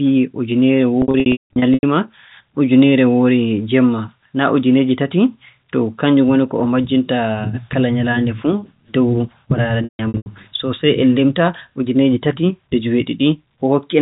ujuneere woore nyaliima, ujuneere woore jemma. Naa ujuneeje tati? To, kannjum woni ko o majjinta kala nyalaande fuu dow ko raarani nyaamndu. To sey en limta ujuneeje tati nde joewwɗiɗi. Ko hokki-en